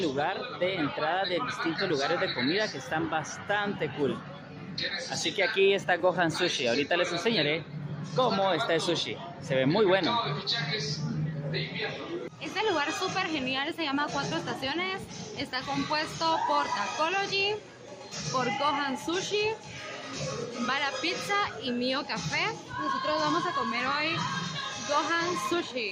lugar de entrada de distintos lugares de comida que están bastante cool. Así que aquí está Gohan Sushi. Ahorita les enseñaré cómo está el sushi. Se ve muy bueno. Este lugar súper genial se llama Cuatro Estaciones. Está compuesto por Tacology, por Gohan Sushi, Bara Pizza y Mio Café. Nosotros vamos a comer hoy Gohan Sushi.